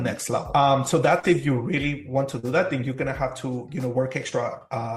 next level um, so that's if you really want to do that then you're gonna have to you know work extra uh,